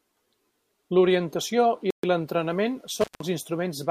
L'orientació i l'entrenament els instruments